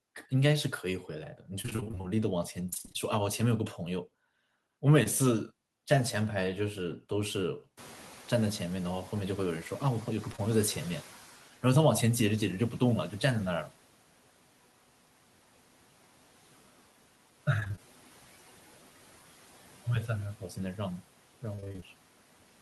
应该是可以回来的。你就是努力的往前挤，说啊，我前面有个朋友，我每次站前排就是都是站在前面的话，后面就会有人说啊，我朋有个朋友在前面，然后他往前挤着挤着就不动了，就站在那儿了。我每次还好心的让让位置